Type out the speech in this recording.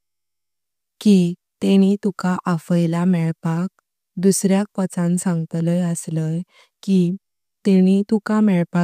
की तेनी तुका अफायला मेलपाक दुसर्याक वचन सांगतालाय असलाय की तेनी तुका मेलपाक